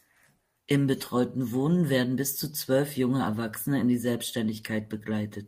Im Betreuten Wohnen werden bis zu zwölf junge Erwachsene in die Selbständigkeit begleitet.